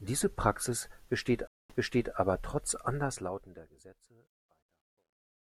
Diese Praxis besteht aber trotz anderslautender Gesetze weiter fort.